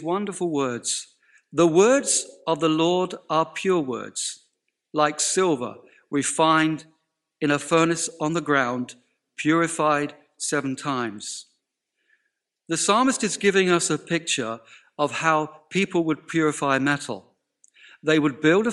wonderful words. The words of the Lord are pure words, like silver refined in a furnace on the ground, purified seven times. The psalmist is giving us a picture of how people would purify metal. They would build